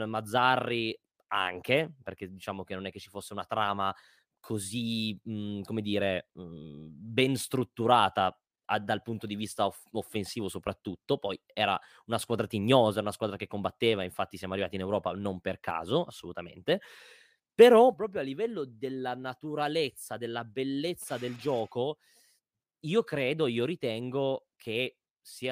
Mazzarri anche, perché diciamo che non è che ci fosse una trama così, mh, mhmm, come dire, mh, mhmm, ben strutturata a, dal punto di vista off- offensivo soprattutto, poi era una squadra tignosa, una squadra che combatteva, infatti siamo arrivati in Europa non per caso, assolutamente. Però proprio a livello della naturalezza, della bellezza del gioco, io credo, io ritengo che sia